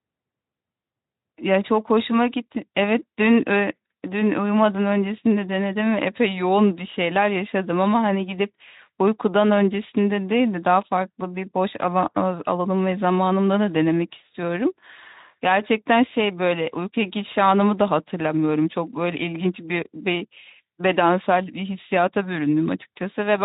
Ya çok hoşuma gitti. Evet dün ö- dün uyumadan öncesinde denedim ve epey yoğun bir şeyler yaşadım ama hani gidip uykudan öncesinde değil de daha farklı bir boş alan, al- alanım ve zamanımda da denemek istiyorum. Gerçekten şey böyle uykuya giriş anımı da hatırlamıyorum. Çok böyle ilginç bir, bir bedensel bir hissiyata büründüm açıkçası ve